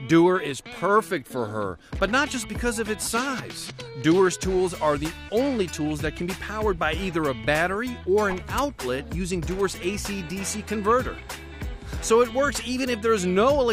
Doer is perfect for her, but not just because of its size. Doer's tools are the only tools that can be powered by either a battery or an outlet using Doer's AC-DC converter so it works even if there's no